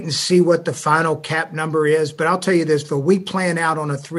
and see what the final cap number is, but I'll tell you this: Phil, we plan out on a